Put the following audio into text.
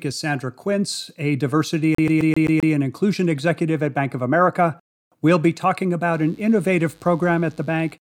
is Sandra Quince, a diversity and inclusion executive at Bank of America. We'll be talking about an innovative program at the bank